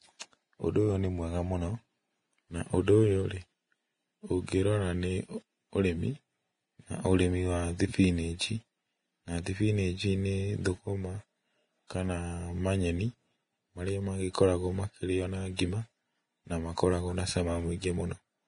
ũndũ ũyũ nĩ mwega mũno, na ũndũ ũyũ rĩ, ũngĩrora nĩ ũrĩmi, na ũrĩmi wa thibinĩnji, na thibinĩnji nĩ thũkũma, kana manyeni marĩa magĩkoragwo makĩrĩo na ngima, na makoragwo na cama mũingĩ mũno,